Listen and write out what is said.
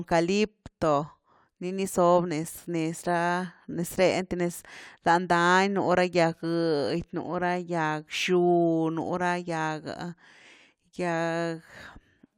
eucalipto nii ni zob nez reeinty nez lany dany nú ra gyag gëdy nú ra gyag bxu, nú ra gyag-gyag